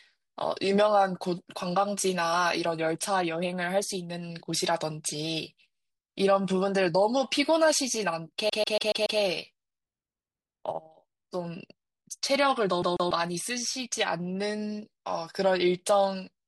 어, 유명한 곳, 관광지나 이런 열차 여행을 할 수 있는 곳이라든지 이런 부분들 너무 피곤하시진 않게 어, 좀 체력을 너무 많이 쓰시지 않는 어, 그런 일정을